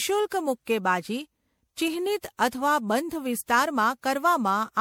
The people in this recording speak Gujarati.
નિઃશુલ્ક મુક્કેબાજી ચિહ્નિત અથવા બંધ વિસ્તારમાં કરવામાં